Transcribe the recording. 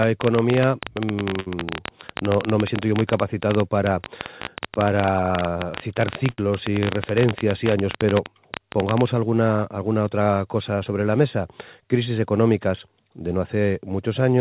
economía mm, no, no me siento yo muy capacitado para para citar ciclos y referencias y años, pero pongamos alguna, alguna otra cosa sobre la mesa. Crisis económicas de no hace muchos años,